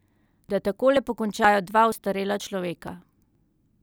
Da takole pokončajo dva ostarela človeka.